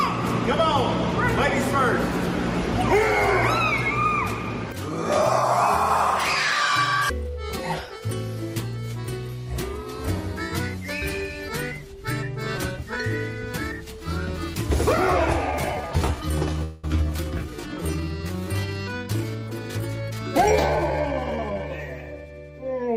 Come on, ladies first.